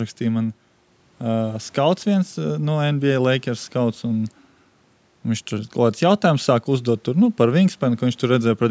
uzrakstīja man uh, skauts viens uh, no NBA Lakers skauts. Viņš tur kaut kāds jautājums sāk uzdot tur, nu, par Wingspēnu, ko viņš tur redzēja pret